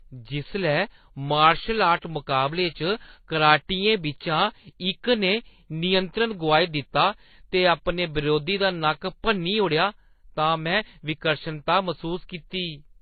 जिसलै martial art मकाबले च कराटियें बिच्चा इक ने नियंत्रण गोआई दित्ता ते अपने बरोधी दा नक्क भन्नी ओड़ेआ तां में विकर्शनता मसूस कीती।